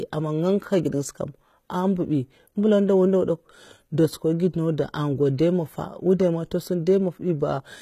aman nga nguha ged nga sa kam ambu bi mbela ndawa ndaw ba da tsukwod ged nau da ah gud dai mafa wudai man tè sun dai mafa bi ba